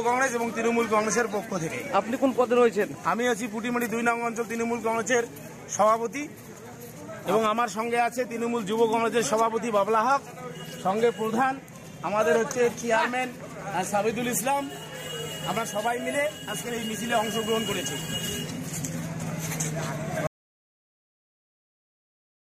কংগ্রেস এবং তৃণমূল কংগ্রেসের পক্ষ থেকে আপনি কোন পদে রয়েছেন আমি আছি পুটিমারি দুই নাম অঞ্চল তৃণমূল কংগ্রেসের সভাপতি এবং আমার সঙ্গে আছে তৃণমূল যুব কংগ্রেসের সভাপতি বাবলা হক সঙ্গে প্রধান আমাদের হচ্ছে চেয়ারম্যান সাবিদুল ইসলাম আমরা সবাই মিলে আজকের এই মিছিলে অংশগ্রহণ করেছি